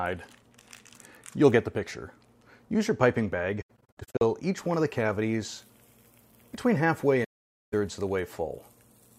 side. You'll get the picture. Use your piping bag to fill each one of the cavities between halfway two-thirds of the way full.